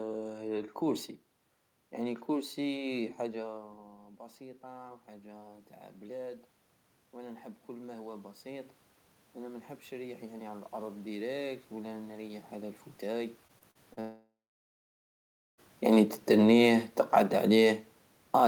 الكورسي يعني الكورسي حاجة بسيطة وحاجة تع بلاد وانا نحب كل ماهو بسيط انا منحبش نريح يعني على الارض ديراكت ولا نريح على الفوتاي يعني دنيه تقعد عليه